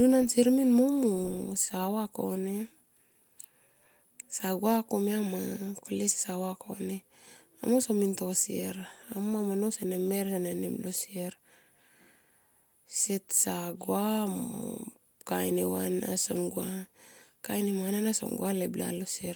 nedun ansier min mo mung anga sesa va kone sa gua komia ma kole sesa va kone amo so min to sier. Amma ma nnou sene mer sene nimlo sier se sa gua mone kain neva amma song gua kain ne mana ana song gua ale blalo sier.